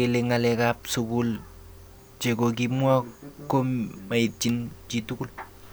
kele ng'alek ab sukul chekokimwa ko maityin chitugul.